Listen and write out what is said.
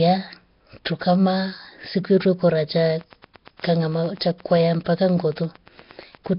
tukama siku yetu ikoracha kangama tcha kwaya mpaka ngoto.